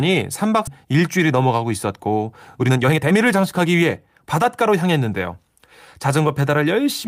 보니 3박 일주일이 넘어가고 있었고 우리는 여행의 대미를 장식하기 위해 바닷가로 향했는데요. 자전거 페달을 열심히